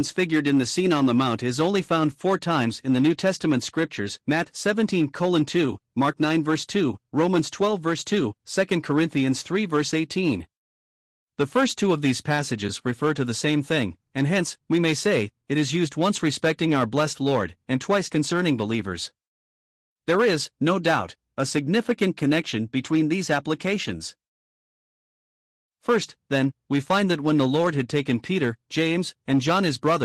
transfigured in the scene on the mount is only found four times in the New Testament scriptures, Matt 17 2, Mark 9 verse 2, Romans 12 verse 2, 2 Corinthians 3 verse 18. The first two of these passages refer to the same thing, and hence, we may say, it is used once respecting our blessed Lord, and twice concerning believers. There is, no doubt, a significant connection between these applications. First, then, we find that when the Lord had taken Peter, James, and John his brother,